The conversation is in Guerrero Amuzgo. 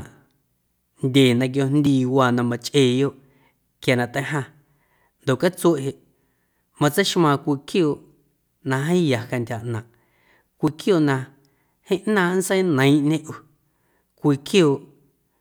jndye na quiojndiiwaa na machꞌeeyoꞌ quia na teijaaⁿ ndoꞌ catsueꞌ jeꞌ matseixmaaⁿ cwii quiooꞌ na jeeⁿ ya cantyja ꞌnaaⁿꞌ, cwii quiooꞌ na jeeⁿ ꞌnaaⁿꞌ nntseineiiⁿꞌñe ꞌu, cwii quioo